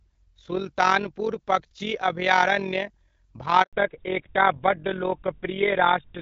सुल्तानपुर पक्षी अभयारण्य भारतक एकटा बड्ड लोकप्रिय राष्ट्रीय